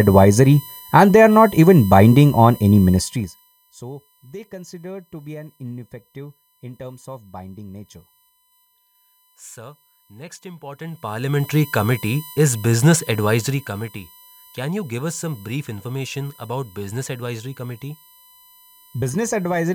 advisory and they are not even binding on any ministries. So they considered to be an ineffective in terms of binding nature. Sir, next important parliamentary committee is Business Advisory Committee. Can you give us some brief information about Business Advisory Committee? Business Advisory